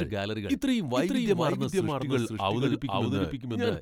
ഗാലറികൾ ഇത്രയും വൈവിധ്യമാർന്ന സൃഷ്ടികൾ അവതരിപ്പിക്കുമെന്ന് ഞാൻ